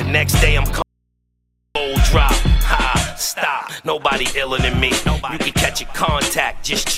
The next day I'm coming gold drop. Ha! Stop, nobody illin' than me. Nobody. You can catch a contact just